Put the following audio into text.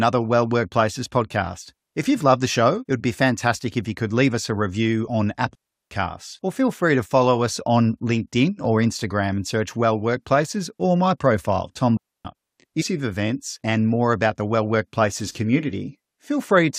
another Well Workplaces podcast. If you've loved the show, it would be fantastic if you could leave us a review on Apple Podcasts, or feel free to follow us on LinkedIn or Instagram and search Well Workplaces or my profile, Tom If exclusive events and more about the Well Workplaces community, feel free